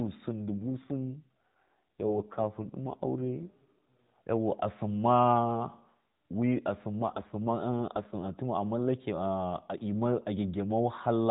sɨn busi yauwa kafin ndi ɗima aurɚ asɨnma asɨnma a mallake a a ghaghiyamau wahala